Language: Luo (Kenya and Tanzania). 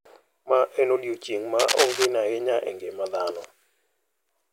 Mae en odiechieng` ma ongino ahinya e ngima dhano.